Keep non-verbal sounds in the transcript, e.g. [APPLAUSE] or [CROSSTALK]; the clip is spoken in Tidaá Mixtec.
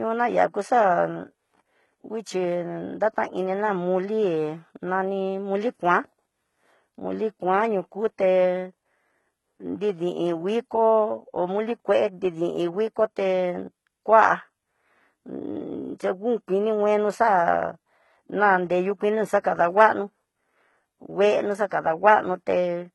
ñona yakuxa, chí datainina moli nani moli kuan, moli kuan no kuté nridi iin nguiko oblili kue nridi iin nguikoté, kua [HESITATION] segun kini nguexo xa'á, nanyedu kuino xakadanguano ngueno xakadanguano té